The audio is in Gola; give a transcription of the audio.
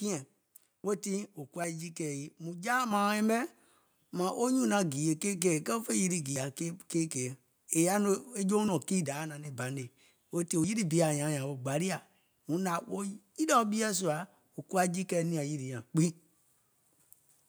kiɛ̀ŋ. Weètii wò kuwa yɛi jiikɛ̀ɛ yii, mùŋ jaà mauŋ yɛmɛ̀ mȧȧŋ wo nyùùŋ naŋ gììyè keì kɛ̀ɛ, kɛɛ wo fè yilì gììyȧ keì kɛ̀ɛ, è yaȧ nɔŋ e jouŋ nɔ̀ŋ kii wo Dayà naŋ niŋ banè. Weètii wo yilì bi ȧŋ nyȧuŋ nyȧȧŋ wo gbàliȧ, wuŋ nȧŋ yaȧ wo yilìɔ bieɛ̀ sùȧ wò kuwa jiikɛ̀ɛ e nìȧŋ aŋ yìlì nyaŋs gbiŋ.